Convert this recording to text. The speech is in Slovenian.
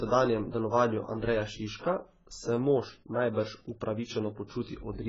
dosedanjem delovanju Andreja Šiška, se mož najbrž upravičeno počuti